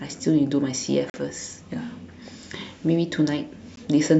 I still need to do my C_F first ya maybe tonight listen